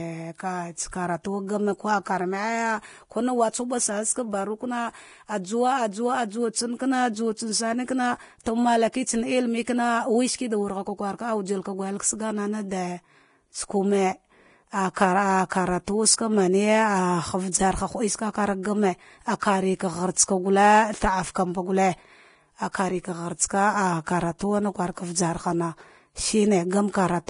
tsa tsa karatu a game ko ah karani kana wutsa ubasaka banatuwe juwa ahjuwa ajiwatsam kam asuwa skane kana to naleki isa ihine weshuda wargha kwaza awajeka gugeli ka saganana skame akabatu gane ask aru ah ujaraha haɗusawe gane akare va ghagu hatsaka el a thadeka mebe gula akarka gh atsaka gule thaɗef akarka ghalsaka akara tuwe ana vjarhana ane game karatuwa.